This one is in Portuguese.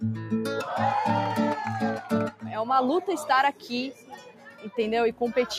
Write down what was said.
luta estar aqui, entendeu? E competir